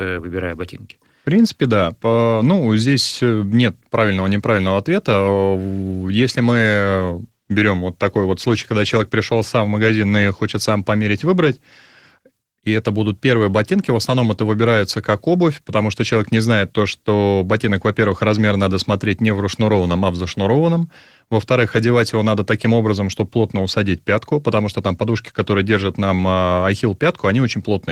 э, выбирая ботинки? В принципе, да. Ну, здесь э, нет правильного, неправильного ответа. Э, если мы берем вот такой вот случай, когда человек пришел сам в магазин и хочет сам померить, выбрать, и это будут первые ботинки. В основном это выбирается как обувь, потому что человек не знает то, что ботинок, во-первых, размер надо смотреть не в расшнурованном, а в зашнурованном. Во-вторых, одевать его надо таким образом, чтобы плотно усадить пятку, потому что там подушки, которые держат нам а, ахилл пятку, они очень плотные.